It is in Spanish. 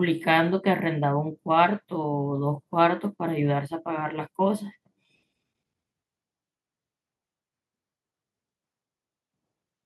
publicando que arrendaba un cuarto o dos cuartos para ayudarse a pagar las cosas.